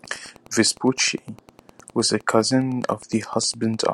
Vespucci was a cousin of the husband